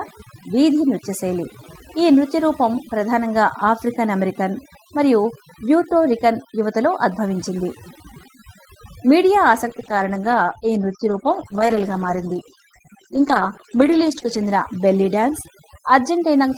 వీధి నృత్య శైలి ఈ నృత్య రూపం ప్రధానంగా ఆఫ్రికన్ అమెరికన్ మరియు వ్యూటోరికన్ యువతలో ఉద్భవించింది మీడియా ఆసక్తి కారణంగా ఈ నృత్య రూపం వైరల్గా మారింది ఇంకా మిడిల్ ఈస్ట్కు చెందిన బెల్లీ డ్యాన్స్ అర్జెంటీనాకు